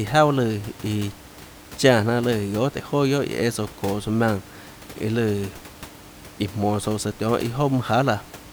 tíã jauà lùã iã iã chánã jnanà lùã guiohà tùhå joà guiohà iã õã tsouã çoå tsouã maùnã iã lùã iã iã jmonå tsouã lùã tionhâ mønâ jahà laã